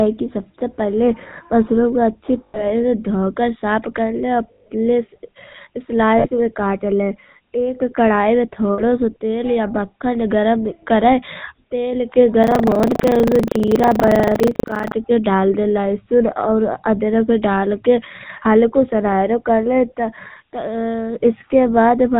है। की पहिले मशरूम का अच्छी से धोकर साफ करले। और पतले स्लाइस में काट ले। एक कड़ाही में थोदो सो। तेल या मक्खन गरम कराये। तेल के गरम होन पे उमे जीरा बारीक काट के डाल दे। लहसुन और अदरक डाल के हल्को सुनहरो कर ले। इसके बाद